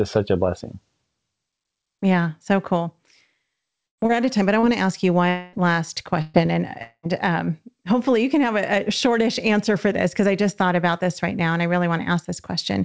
just such a blessing. Yeah, so cool. We're out of time, but I want to ask you one last question, and and um, hopefully you can have a, a shortish answer for this because I just thought about this right now, and I really want to ask this question.